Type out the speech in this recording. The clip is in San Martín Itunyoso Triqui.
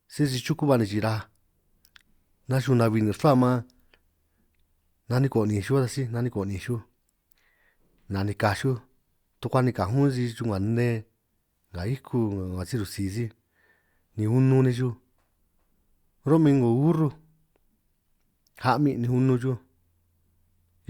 sisi chuku ba ne' chiraj naxunj nahui nin' ruhua maan naniko' ninj xuj a taj sij naniko' ninj nanikaj xuj tukuanikaj ún sij xuj, nga ne nga íku nga si rutsi sij ni unun nej xuj, ro'min 'ngo urrúj a'min' ni unun xuj,